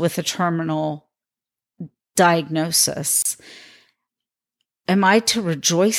with a terminal diagnosis, am I to rejoice